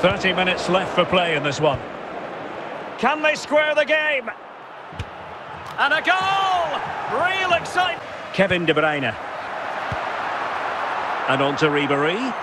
30 minutes left for play in this one. Can they square the game? And a goal! Real excitement. Kevin De Bruyne. And on to Ribery.